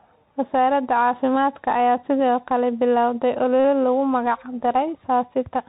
Wasaaradda caafimaadka ayaa sidoo kale bilowday olole loogu magac daray ‘Saa sita’.